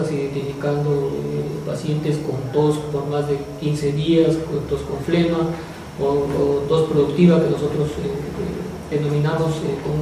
identificando eh, pacientes con tos por más de 15 días, tos con flema o, tos productiva que nosotros eh, denominamos